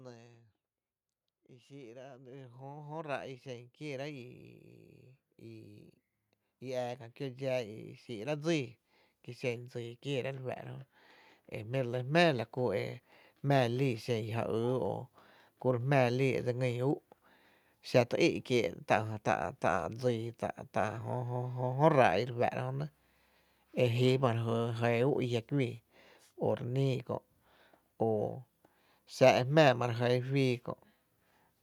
xíí’ráá’ jö ráá’ i xii’ra i xen kiéérá´ i i i ⱥⱥ kä kió dxaa i xíí’ rá’ dsíí ki xen dsii kiéérá’ re fáá’ra jö e jmí’ re lɇ jmⱥⱥ e la ku e jmⱥⱥ lii e xen ja yy o kuro’ jmⱥⱥ lii e dse ngýn ‘u’ xa tý í’ kiee’ tá’ tá, tá, dsii tá’ jö, jö, jö ráá’ i re fáá’ra jö nɇ e ji ma re jɇɇ ú’ i jia’ kuíí, o re nii kö’ o xa e jmⱥⱥ ma re jɇɇ fíí kö,